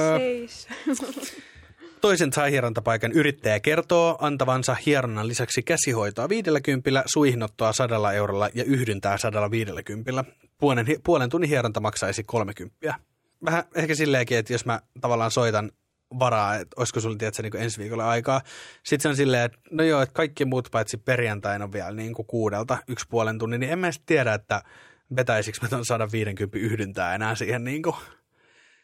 Seis. Toisen sai-hierontapaikan yrittäjä kertoo antavansa hieronnan lisäksi käsihoitoa 50, suihnottoa 100 eurolla ja yhdyntää 150. Puolen, puolen tunnin hieronta maksaisi 30. Vähän ehkä silleenkin, että jos mä tavallaan soitan varaa, että olisiko sulla tietysti, niin ensi viikolla aikaa. Sitten se on silleen, että no joo, että kaikki muut paitsi perjantaina on vielä niin kuin kuudelta yksi puolen tunnin, niin en mä tiedä, että vetäisikö mä tuon 150 yhdyntää enää siihen niin kuin,